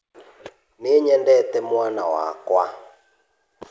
Nĩ nyendete mwana wakwa.